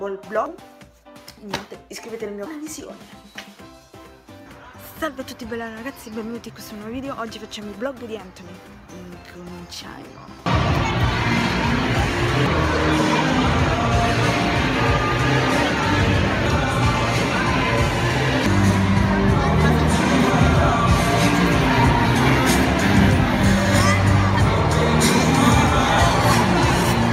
bol blog. Niente, iscrivetevi al mio canale Salve a tutti bella ragazzi, benvenuti in questo nuovo video. Oggi facciamo il blog di Anthony. Incominciamo.